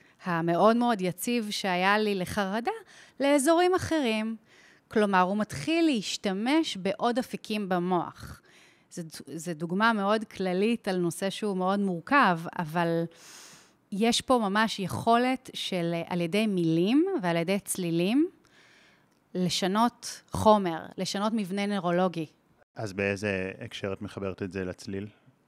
המאוד מאוד יציב שהיה לי לחרדה לאזורים אחרים. כלומר, הוא מתחיל להשתמש בעוד אפיקים במוח. זו דוגמה מאוד כללית על נושא שהוא מאוד מורכב, אבל יש פה ממש יכולת של על ידי מילים ועל ידי צלילים לשנות חומר, לשנות מבנה נוירולוגי. אז באיזה הקשר את מחברת את זה לצליל?